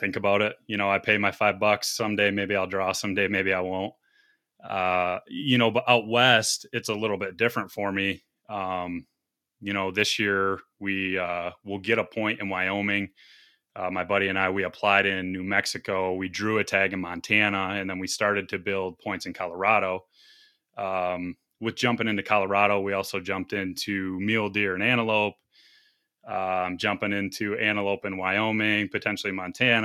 think about it. You know, I pay my five bucks someday. Maybe I'll draw someday. Maybe I won't. Uh, you know, but out west, it's a little bit different for me. Um, you know, this year we uh, will get a point in Wyoming. Uh, my buddy and I, we applied in New Mexico. We drew a tag in Montana, and then we started to build points in Colorado. Um, with jumping into Colorado, we also jumped into mule deer and antelope um, jumping into antelope in Wyoming, potentially Montana.